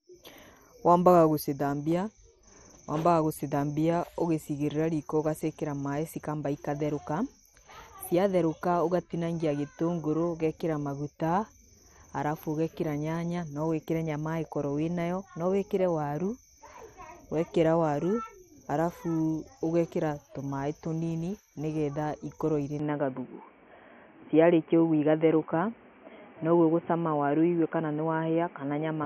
Wambaga gũcithambia wambaga gũcithambia ũgĩcigĩrĩra riko ũgaciĩkĩra maaĩ cikamba igatherũka, ciatherũka ũgatinangia gĩtũngũrũ ũgekĩra maguta, arabu ũgekĩra nyanya, no wĩkĩre nyama angĩkorwo wĩnayo. No wĩkĩre waru, wekĩra waru arabu ũgekĩra tũmaĩ tũnini nĩ getha ikorwo irĩ na gathubu. Ciarĩkia ũguo igatherũka na rĩu ũgũcama waru wigue kana nĩ wahĩa kana nyama